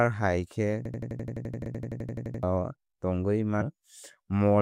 hai khe jora tongwi mano. Mol